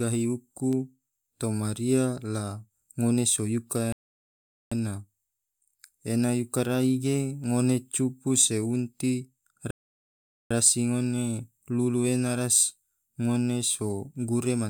gahi uku toma ria la ngone so yuka ena, ena yuka rai ge, ngone cupu se unti rasi ngone flulu ena ras, ngone so gure